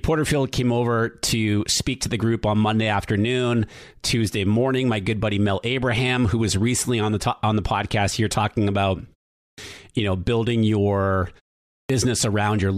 Porterfield came over to speak to the group on Monday afternoon. Tuesday morning, my good buddy Mel Abraham, who was recently on the to- on the podcast here talking about you know building your business around your